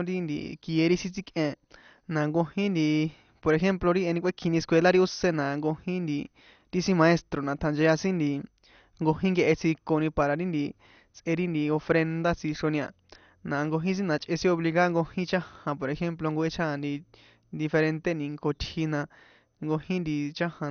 ri nti kie ri sin tsíkꞌen na jnkojin nti por ejemplo ri jeheni kuékjini escuela ri ósé na jnkojín nti nti ti sin maestro na tjanchia sin nti nkojín nkehe tsjijikoni para ri nti tsꞌe ri nti ofrenda tsixroni a na nkojín sin na ichꞌe sin obligar nkojín chájan por ejemplo nkojín chajan nti diferente ni̱nko itji na nkojin chajan